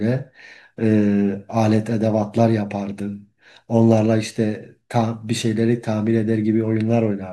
böyle. E, alet edevatlar yapardık. Onlarla işte ta- bir şeyleri tamir eder gibi oyunlar